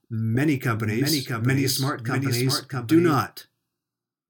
many companies, many smart companies, do not.